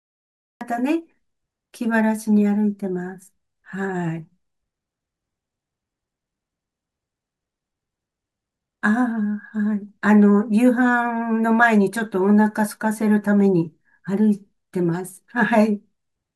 方ね、気晴らしに歩いてます。はい。ああ、はい。あの、夕飯の前にちょっとお腹空かせるために歩いてます。はい。